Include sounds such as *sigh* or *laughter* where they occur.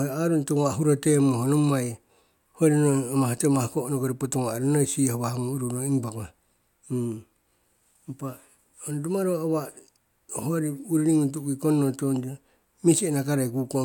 hoyori arung tiwo gawah huro temmo ho nommai, hoyori nong amah timah ko'ono kori potu ga'arong, noi sihawah gung ururong impako, *hesitation* impa, ong rumaru awa'a, hoyori uri nigung tu'uki konno tongyo misi inakarei kukong